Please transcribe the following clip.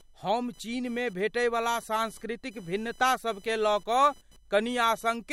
हम चीनमे भेंटयवला सांस्कृतिक भिन्नता सभकेँ लय कऽ कनि आशङ्कित